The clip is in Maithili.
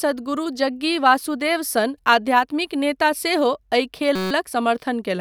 सद्गुरु जग्गी वासुदेव सन आध्यात्मिक नेता सेहो एहि खेलक समर्थन कयलथि।